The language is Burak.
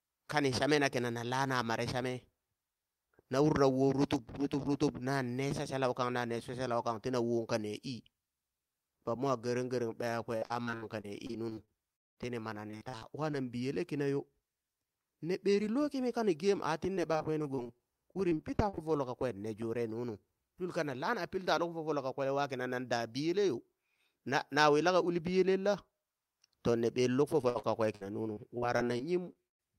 kani shamena kina na lana mare shami, na ur na woo rutub rutub rutub nane shashalau kang nane shashalau kang tina wo kane ii, kpap mwan gereng gereng ɓeya kwe a̱ manan kane ii nunu, tini mana ni taa wa nan biyele kina yo, ne ɓeri lo kimi kani geem a tin nee ɓakwe nu gong, urin pita fofolok kakwe inne jure nunu, lul kana lana pil ta luk fofolok kakwe wa kina nan daa biyele yo, na na wi laka ul biyelen la? to ne ɓeri luk fofolok kakwe kina nunu, warana yim.